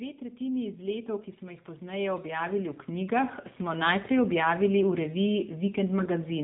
Dve tretjini izletov, ki smo jih pozneje objavili v knjigah, smo najprej objavili v reviji Vikend magazin.